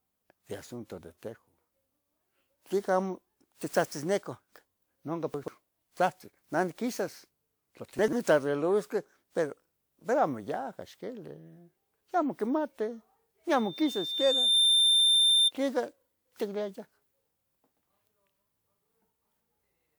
yeh assunto de tehuan, ¿tlica amo titzahtsisnicoh queh? noncan pox ithahtzi nah niquisas tla tiniqui tarreglusqueh, pero, pero amo yaah ixquili, yeh amo quimati, niamo quisa siquiera tlica ticliayah.